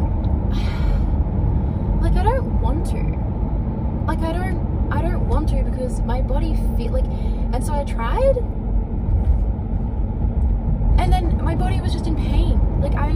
like I don't want to. Like I don't, I don't want to because my body feel like, and so I tried was just in pain.